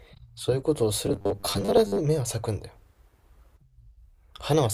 そういうことをすると必ず芽は咲くんだよ。花は